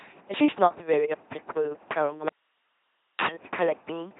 actually it's not very applicable to Karang Guni collecting